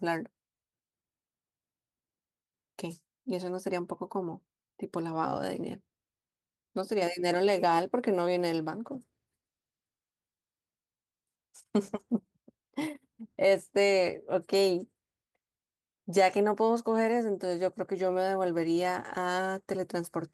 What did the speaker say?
camuflarlo. ¿Qué? Y eso no sería un poco como tipo lavado de dinero. No sería dinero legal porque no viene del banco. Este, ok. Ya que no puedo escoger eso, entonces yo creo que yo me devolvería a teletransportarme